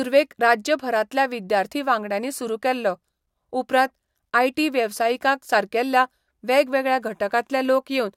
सुरवेक राज्यभरांतल्या विद्यार्थी वांगड्यांनी सुरू केल्लो, उपरांत आयटी वेवसायिकांसारकेल्ल्या वेगवेगळ्या घटकांतले लोक येवन